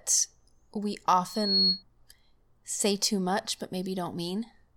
we often say too much, but maybe don't mean.